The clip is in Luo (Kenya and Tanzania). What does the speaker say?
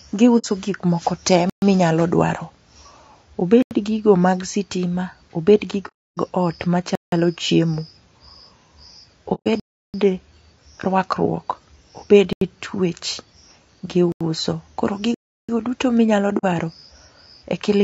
giuso gik mokote ma inyalo dwaro. Obed gigo mag sitima, obed gigo ot machalo chiemo, obed rwakruok, obed twech giuso. Koro gigo duto ma inyalo mdwaro e